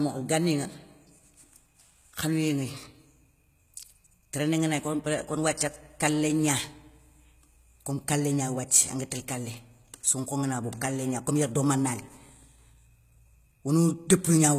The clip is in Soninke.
mokhobé, ganiŋa khanouyé nŋéy. téréndé ngana gni ké oni pré kom wathia gna, kom kalé gna wathia anŋa télé kalé, sonkho ngana bogou, kalégna kom yér do manayéli, ono topouni gna